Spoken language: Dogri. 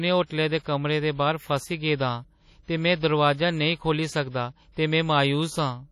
होटलै दे कमरे दे बाह्‌र फसी गेदा आं ते में दरोआजा नेईं खोह्‌ल्ली सकदा ते में मायूस आं।